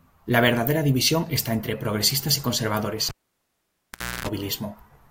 La verdadera división está entre progresistas y conservadores, inmovilismo.